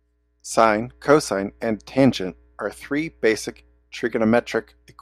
Sine, cosine and tangent are three basic trigonometric